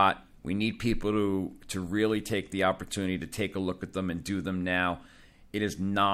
hot we need people to to really take the opportunity to take a look at them and do them now. It is not